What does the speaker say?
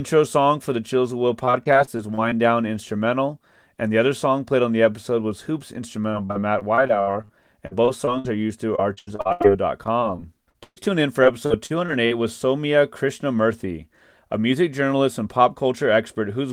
intro song for the Chills at Will podcast is Wind Down Instrumental, and the other song played on the episode was Hoops Instrumental by Matt Whitehour, and both songs are used through archesaudio.com. Please tune in for episode 208 with Sowmya Krishnamurthy a music journalist and pop culture expert whose